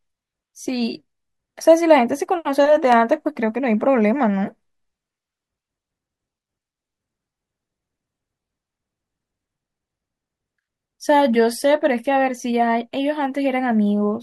sí, o sea, si la gente se conoce desde antes, pues creo que no hay problema, ¿no? O sea, yo sé, pero es que a ver, si ya ellos antes eran amigos,